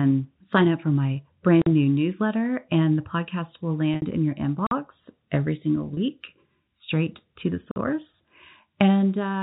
can sign up for my brand new newsletter, and the podcast will land in your inbox every single week, straight to the source. And uh,